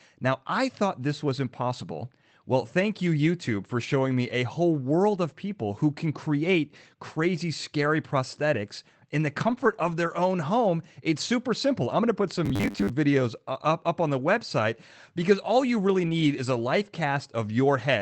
Now, I thought this was impossible. Well, thank you, YouTube, for showing me a whole world of people who can create crazy, scary prosthetics in the comfort of their own home. It's super simple. I'm going to put some YouTube videos up, up on the website because all you really need is a life cast of your head,